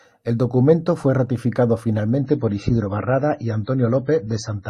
El documento fue ratificado finalmente por Isidro Barradas y Antonio López de Santa